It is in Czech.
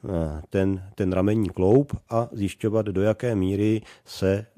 eh, ten, ten ramenní kloub a zjišťovat, do jaké míry se